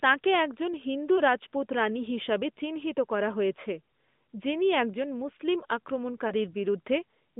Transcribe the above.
তাঁকে একজন হিন্দু রাজপুত রানী হিসাবে চিহ্নিত করা হয়েছে, যিনি একজন মুসলিম আক্রমণকারীর বিরুদ্ধে